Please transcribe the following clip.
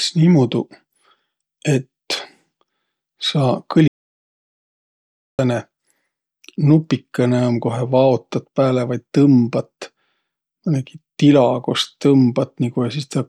niimuudu, et sa kõlistat sääne nupikõnõ um, kohe vaotat pääle vai tõmbat. Määnegi tila, kost tõmbat. Ja sis tä